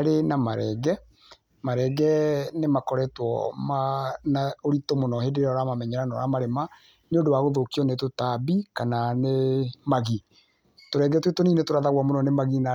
harĩ na marenge, marenge nĩ[uuh] makoretwo na[uuh]ũritũ mũno hĩndĩ ĩrĩa ũramamenyerera na ũramarĩma nĩũndũ wa kũthũkio nĩ tũtambi kana nĩ magii. Tũrenge tũtũ tũnini nĩtũrathagwo mũno nĩ magii na